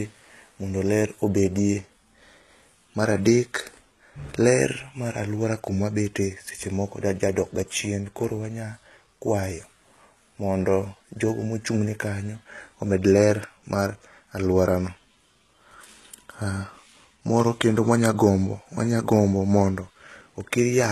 mondo ler obedie. Mar adek, ler mar aluora kuma wabete seche moko jadokga chien, koro wanyalo kuayo jogo mochung' ne kanyo omed ler mar aluorano. Ah moro kendo ma wanyalo gombo, wanyagombo mondo okir